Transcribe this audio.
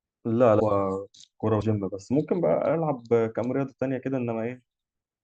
لا لا هو كورة وجيم بس ممكن بقى العب كام رياضة تانية كده انما ايه